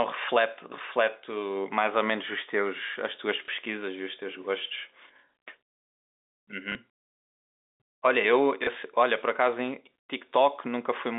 reflete, reflete mais ou menos os teus, as tuas pesquisas e os teus gostos. Uhum. Olha, eu, esse, olha, por acaso em TikTok, nunca fui